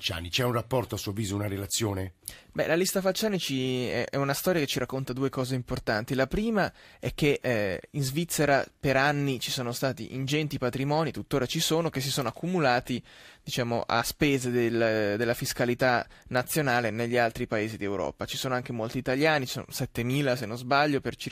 Falciani? C'è un rapporto a suo avviso, una relazione? Beh, la lista Falciani ci... è una storia che ci racconta due cose importanti. La prima è che eh, in Svizzera per anni ci sono stati ingenti patrimoni, tuttora ci sono, che si sono accumulati diciamo, a spese del, della fiscalità nazionale negli altri paesi d'Europa. Ci sono anche molti italiani, ci sono 7.000 se non sbaglio per circa